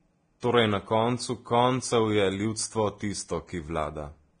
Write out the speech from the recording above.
Torej na koncu koncev je ljudstvo tisto ki vlada.